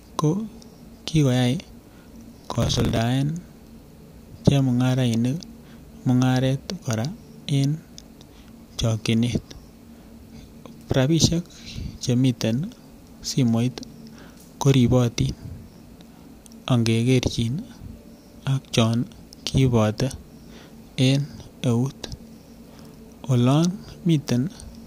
ko kikoyai kosuldaen chemung'arainik mung'aret en chokyinet, rapisiek chemiten simoit ko ribotin ngekerchin ak chon koibote en eut olon miten